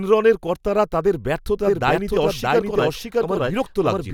এনরনের কর্তারা তাদের ব্যর্থতার দায় নিতে অস্বীকার করায় আমার বিরক্তি লাগছিল।